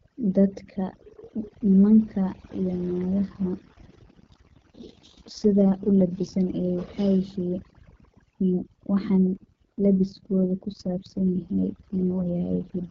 dadka nimanka iyo naagaha sida ulebesan ayaa waxaa yihiin, waxaan lebeskooda ku saabsanyahay in uu yahay hidda